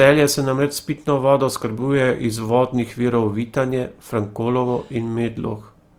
Celje se namreč s pitno vodo oskrbuje iz vodnih virov Vitanje, Frankolovo in Medlog.